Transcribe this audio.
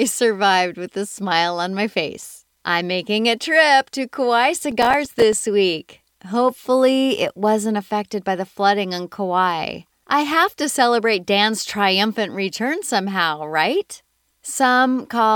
survived with a smile on my face. I'm making a trip to Kauai Cigars this week. Hopefully, it wasn't affected by the flooding on Kauai. I have to celebrate Dan's triumphant return somehow, right? Some call